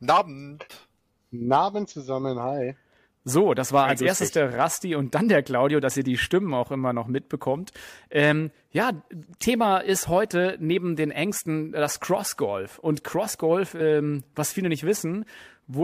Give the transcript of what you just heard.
Abend. Abend zusammen, hi. So, das war als erstes der Rasti und dann der Claudio, dass ihr die Stimmen auch immer noch mitbekommt. Ähm, ja, Thema ist heute neben den Ängsten das Cross-Golf. Und Crossgolf, ähm, was viele nicht wissen, wurde